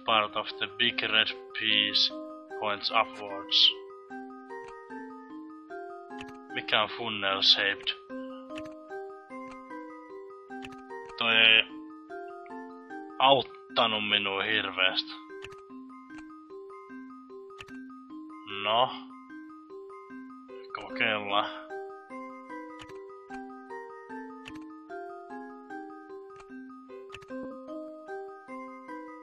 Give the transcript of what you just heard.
part of the big red piece points upwards. Mikä on funnel shaped? Toi ei auttanut minua hirveästi. No. Kokeillaan.